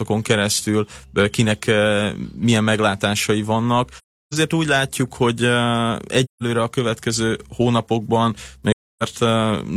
piacokon keresztül, kinek milyen meglátásai vannak. azért úgy látjuk, hogy egyelőre a következő hónapokban még azért